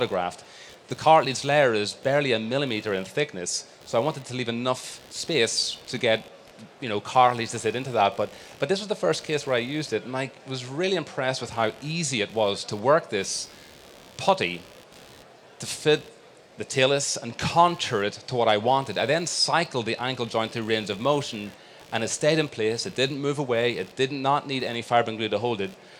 autograft the cartilage layer is barely a millimeter in thickness, so I wanted to leave enough space to get you know cartilage to sit into that. But but this was the first case where I used it, and I was really impressed with how easy it was to work this putty to fit the talus and contour it to what I wanted. I then cycled the ankle joint through range of motion, and it stayed in place. It didn't move away. It did not need any and glue to hold it.